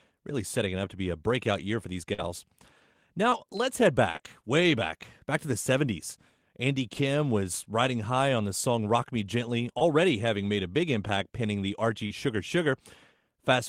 really setting it up to be a breakout year for these gals. Now, let's head back, way back, back to the 70s. Andy Kim was riding high on the song Rock Me Gently, already having made a big impact penning the Archie Sugar Sugar. Fast